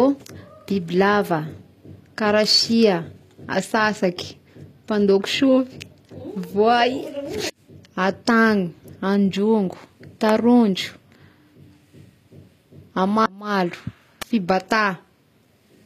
bibilava, karasia, asasaky, mpandôky soa voay, antagny, andrôngo, tarôndro, amalo, fibata.